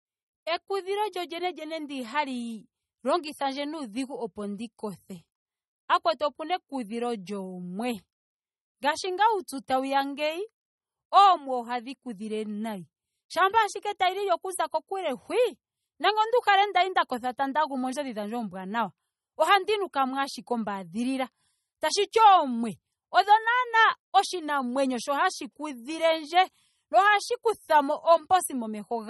Ekudhilo lyolyene lyene ndyo hali longithandje nuudhigu opo ndi kothe. akwetu opena ekudhilo lyoomwe. Ngaashi ngaa uupyu tawuya ngeyi oomwe ohadhi kudhile nayi. Shampa ashike tayi lili okuza kokule hwi. nando onduuhale ndali nda kotha tandi yaguma oondjodhi dhandje oombwanawa ohandi nukamo ashike ombaadhilila. Tashiti oomwe odho naana oshinamwenyo sho hashi kudhilendje nohashi kuthamo oomposi momeho